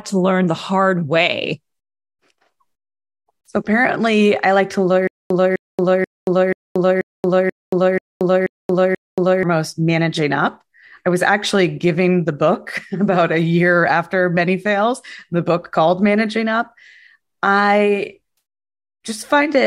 to learn the hard way? So apparently, I like to learn foremost, managing up. I was actually giving the book about a year after many fails, the book called Managing Up. I just find